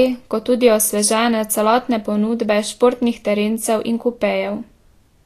kot tudi osvežene celotne ponudbe športnih terencev in kupejev.